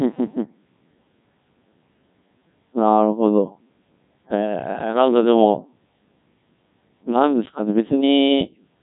ふんふんふんなるほど。ええ、なんかでも、なんですかね。別に、